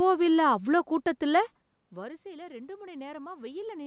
பொற்கோவில்ல அவ்ளோ கூட்டத்துல, வரிசைல ரெண்டு மணி நேரமா வெயில்ல நின்னீங்களா...